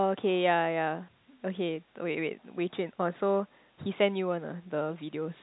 okay yea yea okay wait wait Wei-Jun oh so he send you one ah the videos